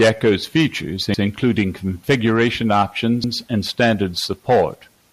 Gecko's features including configuration options and standards support.